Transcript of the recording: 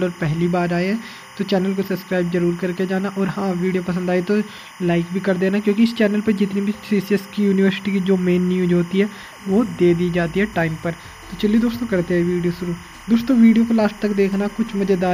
और पहली बार आए हैं तो चैनल को सब्सक्राइब जरूर करके जाना और हाँ वीडियो पसंद आई तो लाइक भी कर देना क्योंकि इस चैनल पर जितनी भी सी की यूनिवर्सिटी की जो मेन न्यूज़ होती है वो दे दी जाती है टाइम पर तो चलिए दोस्तों करते हैं वीडियो शुरू दोस्तों वीडियो को लास्ट तक देखना कुछ मज़ेदार